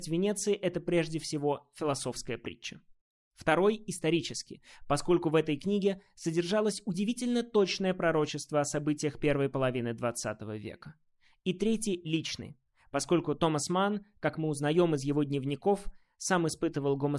Венеции – это прежде всего философская притча. Второй – исторический, поскольку в этой книге содержалось удивительно точное пророчество о событиях первой половины XX века. И третий – личный, поскольку Томас Ман, как мы узнаем из его дневников, сам испытывал